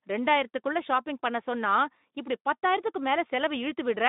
இரண்டாயிரத்துக்குள்ள shopping பண்ண சொன்னா இப்படி பத்தாயிரத்துக்கும் மேல செலவ இழுத்து விடுற.